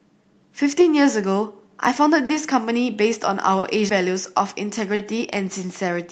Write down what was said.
fifteen years ago I founded this company based on our Asian values of integrity and sincerity